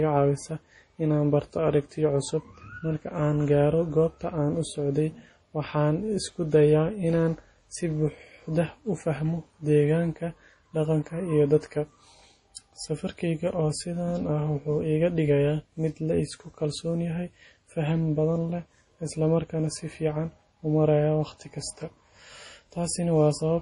iga caawisa inaan barto aragtiyo cusub. Marka aan gaaro goobta aan u socday, waxaan isku dayaa in aan si buuxda u fahmo deegaanka, dhaqanka iyo dadka. Safarkeyga oo sidan ah wuxuu iga dhigayaa mid la isku kalsoon yahay, faham badan leh, isla markaana si fiican u maareeya waqti kasta. Taasina waa sababta